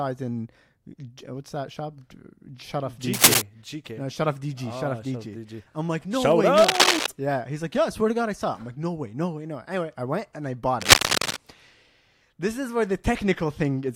it in what's that shop? Sharaf DG. GK. GK. No, Sharaf DG. Oh, ah, Sharaf DG. DG. I'm like, no Shout way. No. Yeah. He's like, yeah, I swear to God, I saw it. I'm like, no way, no way, no. Anyway, I went and I bought it. This is where the technical thing is